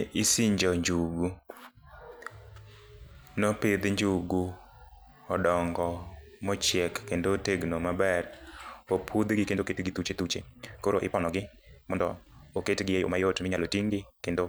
isinjo njugu, nopidhi njugu, odongo mochiek ekndo tegno maber. Opudhgi kendo oketgi thuche thuche, koro iponogi mondo oketgi e yo mayot minyalo ting'gi, kendo